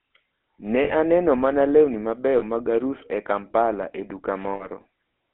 Ne aneno mana lewni mabeyo mag arus e Kampala e duka moro.